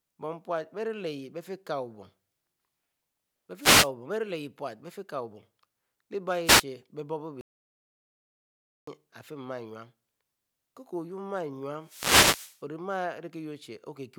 bonpute biefikiehwu bon, biebibie wute yine, arieh mu ayinubkiek yuru mu a nuie orimu orikikieh